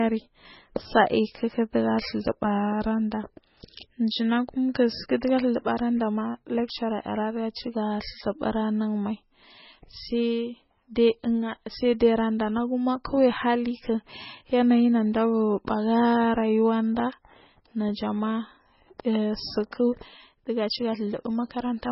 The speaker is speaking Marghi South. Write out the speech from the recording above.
sayi kuku kura thuthubu aranda mjinagum suku dugu athuthubu arandama lecturer yaray achuga thuthun anun mai sai dugu saidai aranda kawai haluku yanayi duda uvuri bu aga rayuwarda nagama suku duga chuga thuthubu makaranta